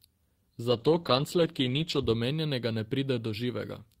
Zato kanclerki nič od omenjenega ne pride do živega.